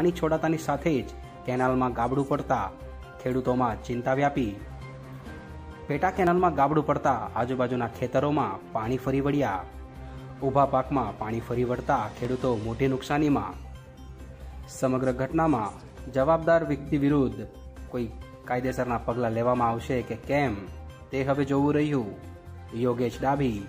પાણી છોડાતાની સાથે જ કેનાલમાં ગાબડું પડતા ખેડૂતોમાં ચિંતા વ્યાપી પેટા કેનાલમાં ગાબડું પડતા આજુબાજુના ખેતરોમાં પાણી ફરી વળ્યા ઊભા પાકમાં પાણી ફરી વળતા ખેડૂતો મોટી નુકસાનીમાં સમગ્ર ઘટનામાં જવાબદાર વ્યક્તિ વિરુદ્ધ કોઈ કાયદેસરના પગલાં લેવામાં આવશે કે કેમ તે હવે જોવું રહ્યું યોગેશ ડાભી